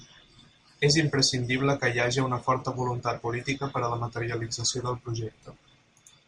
És imprescindible que hi haja una forta voluntat política per a la materialització del projecte.